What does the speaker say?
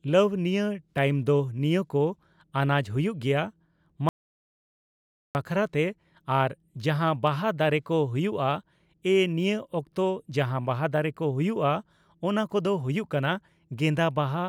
ᱞᱟᱣ, ᱱᱤᱭᱟᱹ ᱴᱟᱭᱤᱢ ᱫᱚ ᱱᱤᱭᱟᱹ ᱠᱚ ᱟᱱᱟᱡ ᱦᱩᱭᱩᱜ ᱜᱮᱭᱟ᱾ ᱢᱟᱱᱮ ᱵᱟᱠᱷᱨᱟ ᱛᱮ ᱟᱨ ᱡᱟᱦᱟ ᱵᱟᱦᱟ ᱫᱟᱨᱮ ᱠᱚ ᱦᱩᱭᱩᱜᱼᱟ, ᱮᱸ ᱱᱤᱭᱟᱹ ᱚᱠᱛᱚ ᱡᱟᱦᱟᱸ ᱵᱟᱦᱟ ᱫᱟᱨᱮ ᱠᱚ ᱦᱩᱭᱩᱜᱼᱟ, ᱚᱱᱟ ᱠᱚᱫᱚ ᱦᱩᱭᱩᱜ ᱠᱟᱱᱟ ᱜᱮᱸᱫᱟ ᱵᱟᱦᱟ,